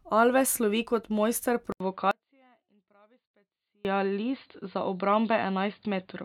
Alves slovi kot mojster provokacije specialist za obrambe enajstmetrovk.